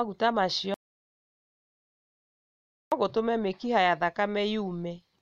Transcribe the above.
maguta macio gũtũme mĩkiha ya thakame yũme,